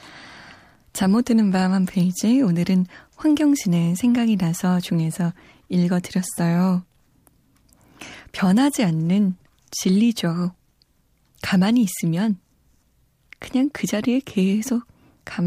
잠 못 드는 밤 한 페이지 오늘은 환경신의 생각이 나서 중에서 읽어드렸어요. 변하지 않는 진리죠. 가만히 있으면 그냥 그 자리에 계속 가만히